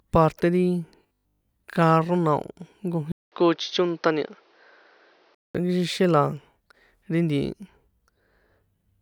parte ri carro na o̱ nkojí kochi chónṭani a, xrankixinxen la ri nti,